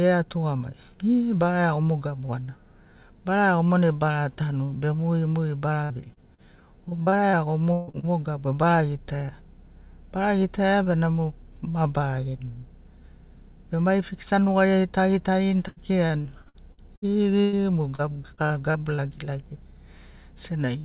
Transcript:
gera tugamagi iiiiiii bara iago mo gabu gana bara iago monai bara tanu be mogeri mogeri bara vei bara iago mo mo gabu ba bara gitaia bara gitaia benamo ma bara genogoi be mai fiksa nugariai tagitarini takirani eeeeee mo gabu kara gabu lagilagina senagi